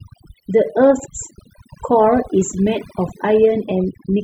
the earth's core is made of iron and